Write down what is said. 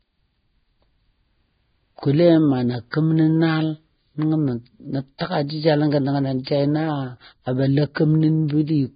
kole mana keməno naal nəngɔ mə nən təga jəjalən gɔ nən ja, na ba la keməno bəbəli